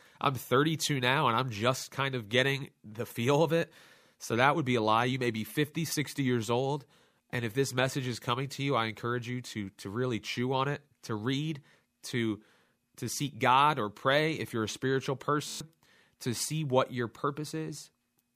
I'm 32 now and I'm just kind of getting the feel of it. So that would be a lie. You may be 50, 60 years old. And if this message is coming to you, I encourage you to, to really chew on it, to read, to, to seek God or pray if you're a spiritual person, to see what your purpose is.